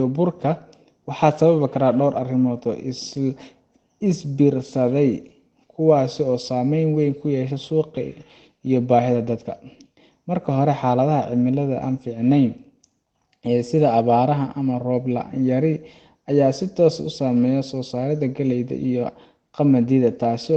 burka waxa sababi kara dhowr arrimood oo isbiirsaday kuwaas oo saameyn weyn ku yeesha suuqa iyo baahida dadka. Marka hore, xaaladaha cimilada ee aan fiicnayn sida abaaraha ama roob yari ayaa si toos ah u saameeya soo saaridda galleyda iyo qamadiga, taasoo